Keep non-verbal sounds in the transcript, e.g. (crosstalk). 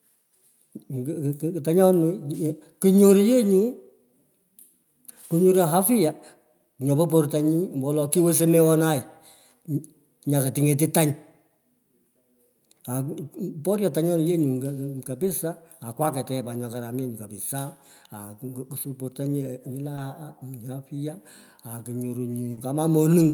ku (hesitation) kunyoru ye nyu konyoru afya nyopo retanyi ombowolo kiwo somewanai, nya kotingeti tany. Ak (hesitation) poryo tanyoni lee nyo kapisa, akwaketa ye pot nyo karam kapisa ak kusupotu yee nyila (hesitation) afya, akunyoru nyu kama moning,